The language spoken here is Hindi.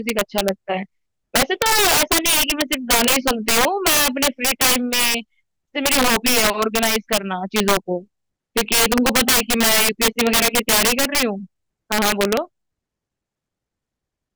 म्यूजिक अच्छा लगता है वैसे तो ऐसा नहीं है कि मैं सिर्फ गाने ही सुनती हूँ मैं अपने फ्री टाइम में जैसे मेरी हॉबी है ऑर्गेनाइज करना चीजों को क्योंकि तुमको पता है कि मैं यूपीएससी वगैरह की तैयारी कर रही हूँ हाँ हाँ बोलो